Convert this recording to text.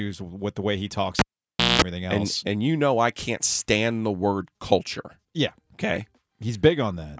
with the way he talks everything else. And, and you know, I can't stand the word culture. Yeah. Okay. He's big on that.